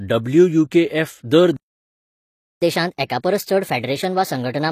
WUKF दर देशांत एकापरस चड फेडरेशन वा संघटना